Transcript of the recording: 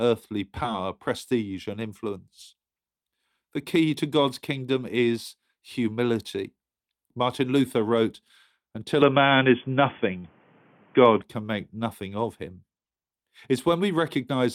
earthly power, prestige, and influence the key to God's kingdom is humility. Martin Luther wrote, Until a man is nothing, God can make nothing of him. It's when we recognize